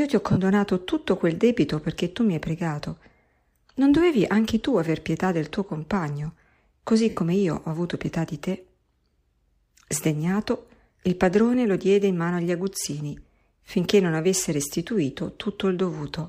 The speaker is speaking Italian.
ti ho condonato tutto quel debito perché tu mi hai pregato. Non dovevi anche tu aver pietà del tuo compagno, così come io ho avuto pietà di te? Sdegnato, il padrone lo diede in mano agli aguzzini, finché non avesse restituito tutto il dovuto.